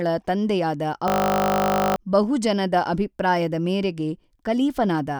ತಂದೆಯಾದ ಬಹು ಜನದ ಅಭಿಪ್ರಾಯದ ಮೇರೆಗೆ ಕಲೀಫನಾದ.